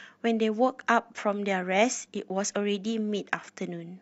when they woke up from their rest it was already mid afternoon